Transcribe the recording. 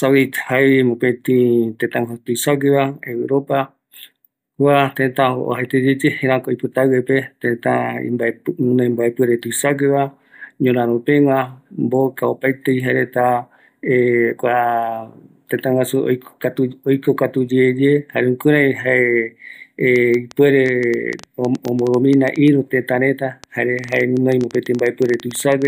saudid, kua tëtä guasu jeräküa yeye, opaete mbae pe, imbaepuere, oikokatu, jeta oïme oiko ñorärö rupi, jae oïme gunoi mbaepuere opaete gui, mbokape, jundarope, jare